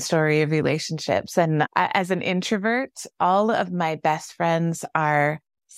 story of relationships. And as an introvert, all of my best friends are